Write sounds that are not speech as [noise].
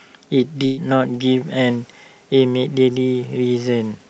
[noise] IT did not give an immediately reason